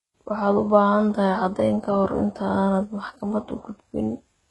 Waxaad u baahan tahay caddayn ka hor inta aanad maxkamad u gudbin.